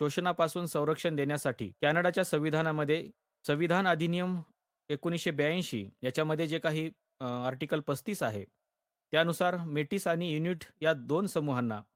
शोषणापासून संरक्षण देण्यासाठी कॅनडाच्या संविधानामध्ये संविधान अधिनियम एकोणीसशे ब्याऐंशी याच्यामध्ये जे काही आर्टिकल पस्तीस आहे त्यानुसार मेटिस आणि युनिट या दोन समूहांना